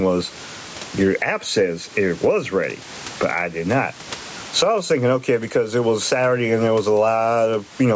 was, Your app says it was ready, but I did not. So I was thinking, okay, because it was Saturday and there was a lot of, you know,